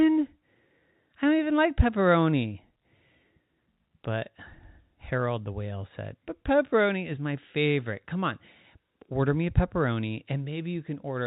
I don't even like pepperoni." But Harold the Whale said, but pepperoni is my favorite. Come on, order me a pepperoni, and maybe you can order